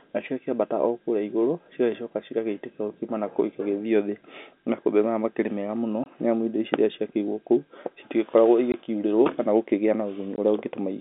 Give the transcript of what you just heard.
na ciakĩmbata o kũrĩa igũrũ, cigagĩcoka cigagĩitĩka o kuma nakũu cigagĩthiĩ o thĩ. Makũmbĩ maya makĩrĩ mega mũno nĩ amu indo iria ciakĩigwo kũu citigĩkoragwo ikiurĩrwo, kana kũgĩa na ũgunyu ũrĩa ũngĩtũma